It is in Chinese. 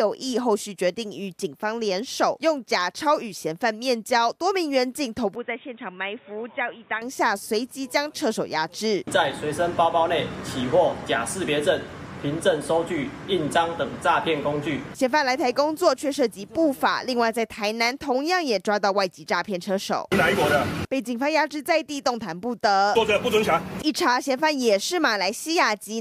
有异，后续决定与警方联手，用假钞与嫌犯面交。多名员警头部在现场埋伏，交易当下，随即将车手压制，在随身包包内起获假识别证。凭证、收据、印章等诈骗工具。嫌犯来台工作却涉及不法，另外在台南同样也抓到外籍诈骗车手。哪一国的？被警方压制在地，动弹不得。坐着，不准抢。一查，嫌犯也是马来西亚籍，